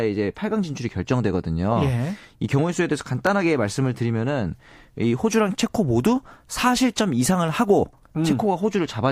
이제 8강 진출이 결정되거든요. 예. 이 경우의 수에 대해서 간단하게 말씀을 드리면은 이 호주랑 체코 모두 4실점 이상을 하고 음. 체코가 호주를 잡아줘야